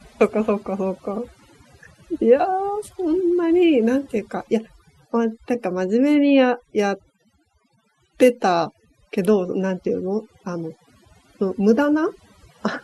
そっかそっかそっか。いやー、そんなに、なんていうか、いや、ま、なんか真面目にや、やってたけど、なんていうのあの、無駄な